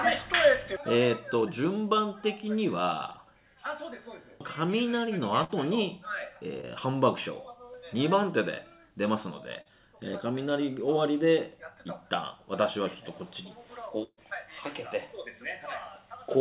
えっと順番的にはあそうですそうです雷の後に、えー、ハンバーグショー2番手で出ますので、えー、雷終わりで一旦私はちょっとこっちにこうはけてこ